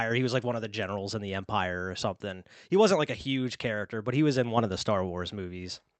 He was like one of the generals in the Empire or something. He wasn't like a huge character, but he was in one of the Star Wars movies.